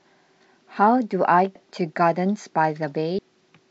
how do I get to Gardens by the Bay